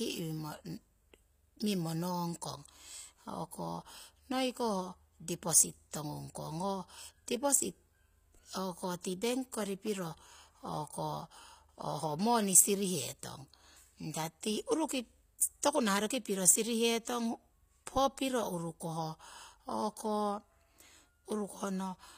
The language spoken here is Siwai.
ki iwimo, mimmo nongkong, noi ko diposit tongungkong, ho diposit o'ko tii bank kori piro, o'ko ho moni sirihetong. tii uruki, toku nah roki piro sirihetong, ho piro urukoh o'ko urukohno